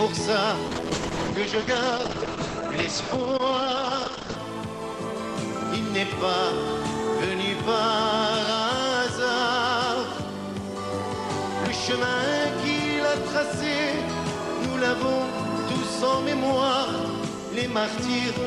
pour ça que je garde l'espoir. Il n'est pas venu par hasard. Le chemin nous l'avons tous en mémoire. Les martyrs